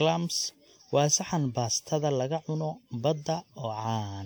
clams waa saxan baastada laga cuno badda oo caan